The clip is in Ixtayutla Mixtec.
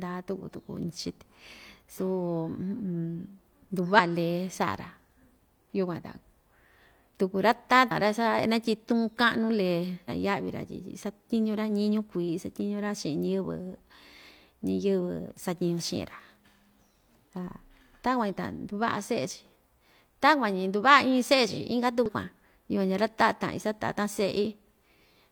ña‑ndaa tuku tuku ñi‑chite suu nduva'a lee sa'a‑ra, yukuan ta tuku ra‑tatan ra‑cha inatyi'i tuun ka'nu lee ya'vi‑ra tyi tyi isatyiñu‑ra ñiñu kui isatyiñu‑ra chi'in ñɨvɨ ñiyɨvɨ satyiñu chi'in‑ra, ta takuan‑ñi ta nduva'a se'e‑chi takuan‑ñi nduva'a iin se'e‑chi inka tuku yukuan yukuan ndyaa ra‑tatan isatatan se'i